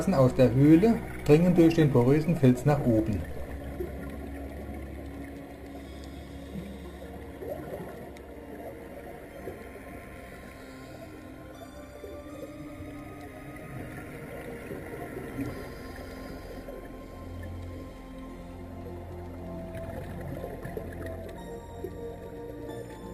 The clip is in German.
aus der Höhle dringen durch den porösen Filz nach oben.